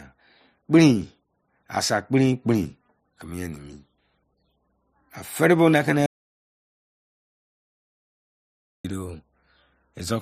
pkrin asa pkrin pkrin kẹ mien mẹnẹ ye afere bone kene dọ izon